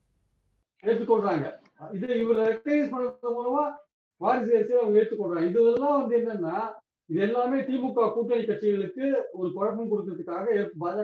ஏற்றுக்கொள்றாங்க இது இவர் ரெக்கனைஸ் பண்ணது மூலமா வாரிசு அரசியல் அவங்க ஏற்றுக்கொள்றாங்க இதெல்லாம் வந்து என்னன்னா இது எல்லாமே திமுக கூட்டணி கட்சிகளுக்கு ஒரு குழப்பம் கொடுக்கறதுக்காக பாஜக